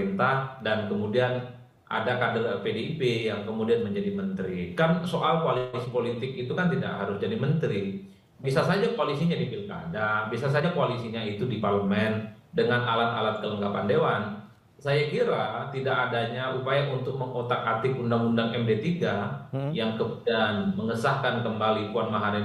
pemerintah dan kemudian ada kader PDIP yang kemudian menjadi menteri. Kan soal koalisi politik itu kan tidak harus jadi menteri. Bisa saja koalisinya di pilkada, bisa saja koalisinya itu di parlemen dengan alat-alat kelengkapan dewan. Saya kira tidak adanya upaya untuk mengotak-atik Undang-Undang MD3 hmm. yang kemudian mengesahkan kembali Puan Maharani